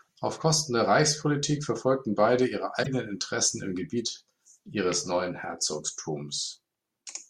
Auf Kosten der Reichspolitik verfolgten beide ihre eigenen Interessen im Gebiet ihres neuen Herzogtums.